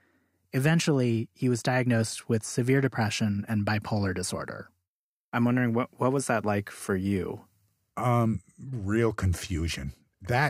Eventually, he was diagnosed with severe depression and bipolar disorder. I'm wondering what what was that like for you? Um, real confusion. That